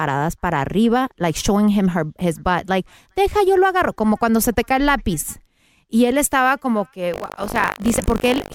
paradas para arriba, like showing him her, his butt, like, deja, yo lo agarro, como cuando se te cae el lápiz. Y él estaba como que, o sea, dice, porque él,